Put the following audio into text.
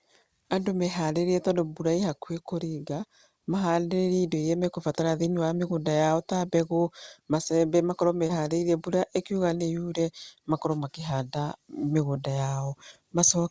Andũ meharĩrie, tondũ mbura ĩĩ hakuhĩ kũringa, mahande indo irĩa mekũbatara thĩiniĩ wa mĩgũnda yao ta mbegũ, macembe makorwo meharĩiri. Mbura ĩkiuga nĩ yure makorwo makĩhanda mĩgũnda yao. Macoke